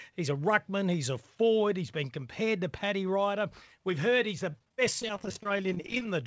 He's a ruckman, he's a forward, he's been compared to Paddy Ryder. We've heard he's the best South Australian in the